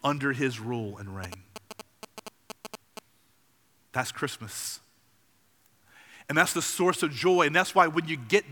under his rule and reign. That's Christmas. And that's the source of joy. And that's why when you get